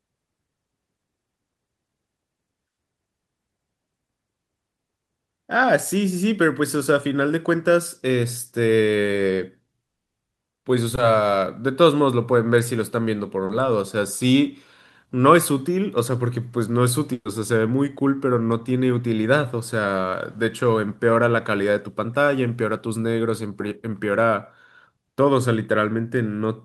Ah, sí, sí, sí, pero pues, o sea, a final de cuentas, este... Pues, o sea, de todos modos lo pueden ver si lo están viendo por un lado. O sea, sí, no es útil, o sea, porque pues no es útil, o sea, se ve muy cool, pero no tiene utilidad. O sea, de hecho, empeora la calidad de tu pantalla, empeora tus negros, empe- empeora todo. O sea, literalmente no